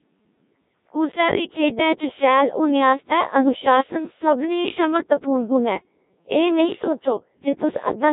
कुसै बी खेढै च शैल होने आस्तै अनुशासन सभनें शा म्हत्तवपूर्ण गुण ऐ। एह् नेईं सोचो जे तुस अद्धा